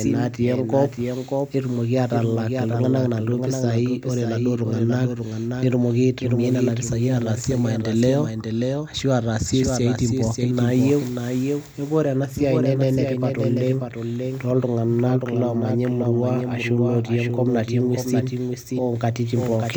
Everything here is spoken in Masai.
natii enkop, netumoki aataalak iltunganak iimpisai, ore inaduoo pisai neesieki maendeleo. ashu aatasie isiatin pookin naayieu, neeku ore ena siiai netaa ene tipat oleng tooltunganak omanya emurua natii ing'uesin oo nkatitin